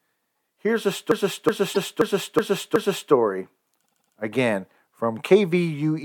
Here's a story, again, from KVUE